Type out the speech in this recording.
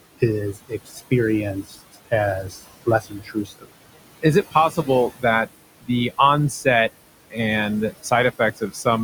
is experienced as less intrusive. Is it possible that the onset and side effects of some